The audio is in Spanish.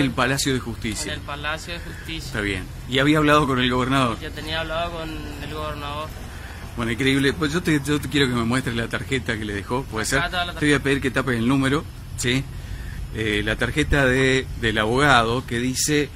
el Palacio de Justicia. En el Palacio de Justicia. Está bien. ¿Y había hablado con el gobernador? Ya tenía hablado con el gobernador. Bueno, increíble. Pues yo te, yo quiero que me muestres la tarjeta que le dejó, ¿puede ser? Te voy a pedir que tapes el número, ¿sí? Eh, la tarjeta de, del abogado que dice